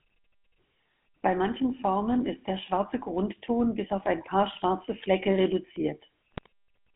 Bei manchen Formen ist der schwarze Grundton bis auf ein paar schwarze Flecke reduziert.